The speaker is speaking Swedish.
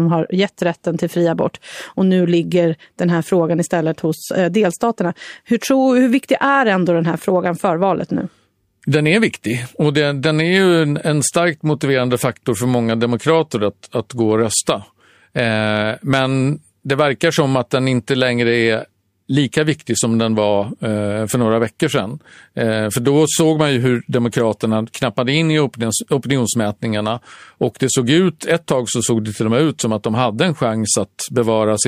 har gett rätten till fri abort. Och nu ligger den här frågan istället hos eh, delstaterna. Hur, tror, hur viktig är ändå den här frågan för valet nu? Den är viktig och det, den är ju en, en, starkt motiverande faktor för många demokrater att, att gå och rösta. Eh, men det verkar som att den inte längre är lika viktig som den var eh, för några veckor sedan. Eh, för då såg man ju hur Demokraterna knappade in i opinionsmätningarna och det såg ut, ett tag så såg det till och med ut som att de hade en chans att bevara